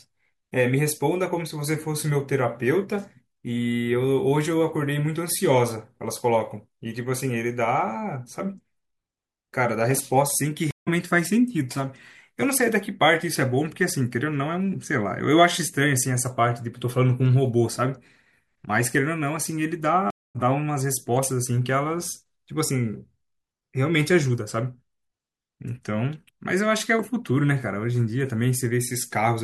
é, me responda como se você fosse meu terapeuta e eu, hoje eu acordei muito ansiosa, elas colocam. E tipo assim, ele dá, sabe? cara, dar resposta assim que realmente faz sentido, sabe? Eu não sei até que parte isso é bom, porque assim, querendo ou não, é um, sei lá, eu, eu acho estranho assim essa parte, tipo, eu tô falando com um robô, sabe? Mas querendo ou não, assim, ele dá, dá umas respostas assim que elas, tipo assim, realmente ajuda, sabe? Então, mas eu acho que é o futuro, né, cara? Hoje em dia também você vê esses carros